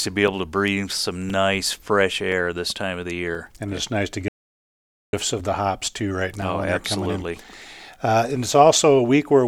to be able to breathe some nice fresh air this time of the year. And it's nice to get whiffs of the hops too right now. Oh, absolutely. Uh, and it's also a week where